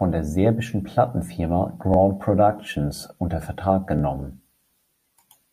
der serbischen Plattenfirma Grand Productions unter Vertrag genommen.